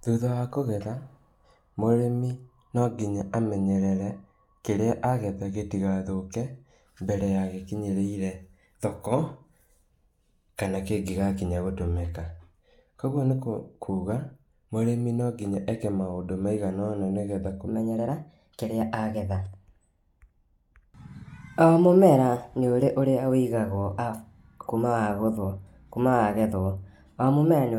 Thutha wa kũgetha, mũrĩmĩ no nginya amenyerere kĩrĩa agetha gĩtigathũke, mbere ya gĩkinyĩrĩire thoko, kana kĩngĩgakinya gũtũmĩka. Koguo nikũ kuga, mũrĩmi nonginya eke maũndũ maigana ũna nĩgetha kũmenyerera kĩrĩa agetha. O mũmera nĩũrĩ ũrĩa wĩigagwo kuma wagũthwo, kuma wagethwo, o mũmera nĩ